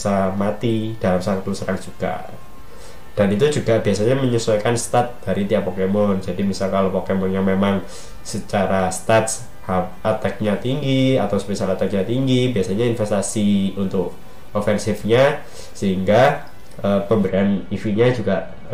bisa mati dalam satu serang juga dan itu juga biasanya menyesuaikan stat dari tiap Pokemon jadi misal kalau pokemon Pokemonnya memang secara stats ataknya tinggi atau special attack tinggi, biasanya investasi untuk ofensifnya sehingga uh, eh, pemberian EV-nya juga